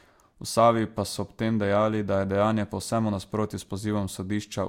V Savi pa so ob tem dejali, da je dejanje povsem v nasprotju s pozivom sodišča